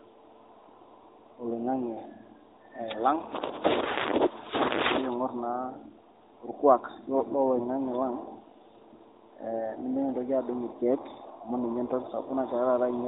oloing'ang'e lang' niking'or naa orkuak loloing'ang'e lang'. Nemikintoki adung' irkeek amu ninye entoki sapuk nagira taata ainyal